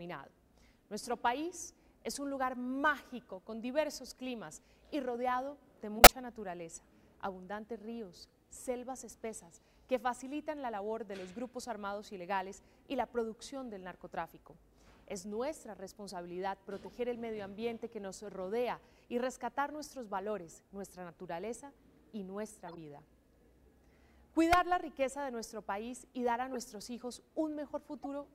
terminado. Nuestro país es un lugar mágico con diversos climas y rodeado de mucha naturaleza, abundantes ríos, selvas espesas que facilitan la labor de los grupos armados ilegales y la producción del narcotráfico. Es nuestra responsabilidad proteger el medio ambiente que nos rodea y rescatar nuestros valores, nuestra naturaleza y nuestra vida. Cuidar la riqueza de nuestro país y dar a nuestros hijos un mejor futuro